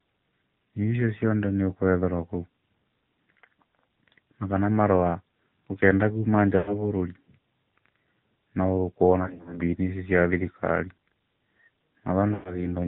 icio ciothe nĩũgwetherwo kũu. Kana marũa ũkĩenda kuma nja bũrũri no ũkuona nyũmba-inĩ ici cia thirikari. Mathondekaga indo